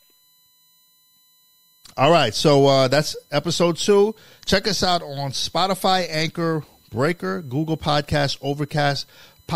All right, so uh, that's episode two. Check us out on Spotify, Anchor, Breaker, Google Podcasts, Overcast,